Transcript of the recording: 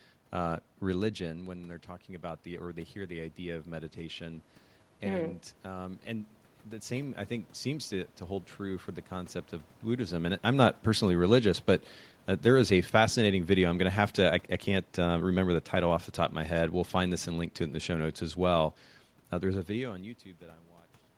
uh, religion when they're talking about the or they hear the idea of meditation, hmm. and mm. um, and the same I think seems to to hold true for the concept of Buddhism. And I'm not personally religious, but uh, there is a fascinating video. I'm going to have to, I, I can't uh, remember the title off the top of my head. We'll find this and link to it in the show notes as well. Uh, there's a video on YouTube that I watched